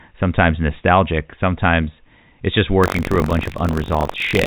sometimes nostalgic, sometimes it's just working through a bunch of unresolved shit.